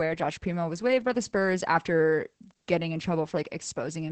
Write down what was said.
aware, Josh Primo was waived by the Spurs after getting in trouble for like exposing